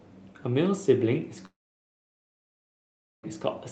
a male sibling is is called a